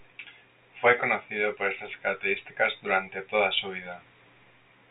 Fue conocido por estas características durante toda su vida.